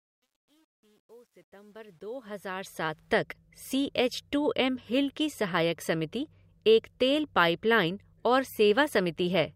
We E C O सितंबर दो हज़ार सात तक C H two M hill की सहायक समिति, एक तेल पाइपलाइन और सेवा समिति है।